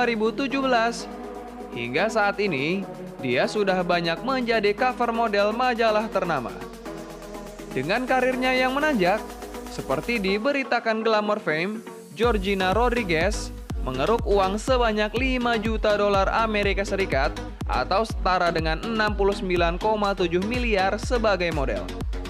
2017, hingga saat ini dia sudah banyak menjadi cover model majalah ternama. Dengan karirnya yang menanjak, seperti diberitakan Glamour Fame, Georgina Rodriguez mengeruk uang sebanyak 5 juta dolar Amerika Serikat atau setara dengan 69,7 miliar sebagai model.